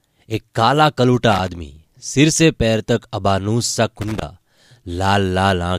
एक काला कलूटा आदमी सिर से पैर तक अबानूस सा कुंदा लाल लाल